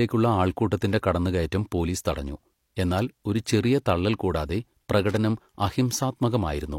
ആൾക്കൂട്ടത്തിന്റെ കടന്നുകയറ്റം പോലീസ് തടഞ്ഞു, എന്നാൽ ഒരു ചെറിയ തള്ളൽ കൂടാതെ, പ്രകടനം അഹിംസാത്മകമായിരുന്നു.